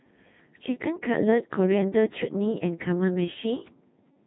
Chicken Cutlet Coriander Chutney and Kamameshi